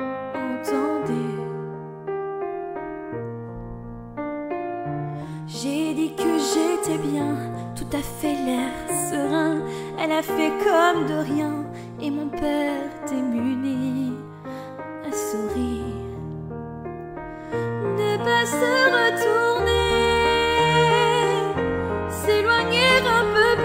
entendait. J'ai dit que j'étais bien, tout à fait l'air serein. Elle a fait comme de rien, et mon père. Se retourner, s'éloigner un peu